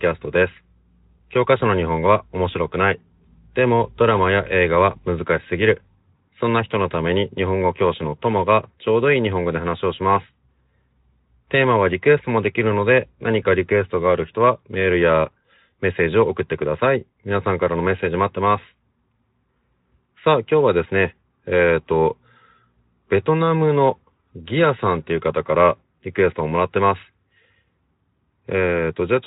キャストです。教科書の日本語は面白くない。でもドラマや映画は難しすぎる。そんな人のために日本語教師のともがちょうどいい日本語で話をします。テーマはリクエストもできるので何かリクエストがある人はメールやメッセージを送ってください。皆さんからのメッセージ待ってます。さあ今日はですね、えっ、ー、と、ベトナムのギアさんっていう方からリクエストをもらってます。えっ、ー、と、じゃあち